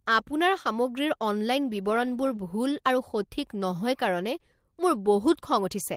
আপোনাৰ সামগ্ৰীৰ অনলাইন বিৱৰণবোৰ ভুল আৰু সঠিক নহয় কাৰণে মোৰ বহুত খং উঠিছে।